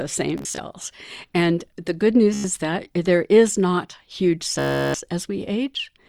the same cells. And the good news is that there is not huge cell as we age.